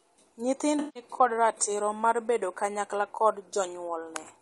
Nyithindo kod ratiro mar bedo kanyakla kod jonyuolne.